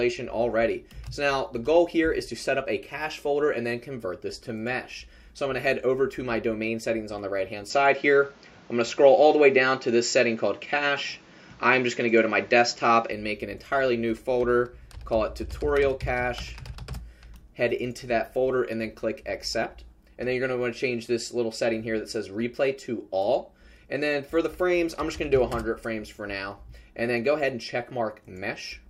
already. So now the goal here is to set up a cache folder and then convert this to mesh. So I'm going to head over to my domain settings on the right hand side here. I'm going to scroll all the way down to this setting called cache. I'm just going to go to my desktop and make an entirely new folder, call it tutorial cache, head into that folder and then click accept. And then you're going to want to change this little setting here that says replay to all. And then for the frames, I'm just going to do 100 frames for now. And then go ahead and check mark mesh